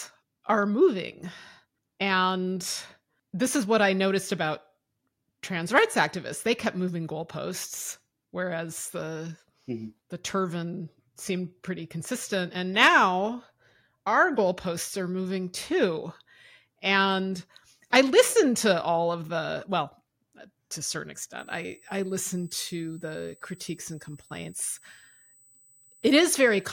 are moving. And this is what I noticed about trans rights activists. They kept moving goalposts, whereas the mm-hmm. the TERFs seemed pretty consistent. And now our goalposts are moving too. And I listened to all of the well, to a certain extent. I I listened to the critiques and complaints. It is very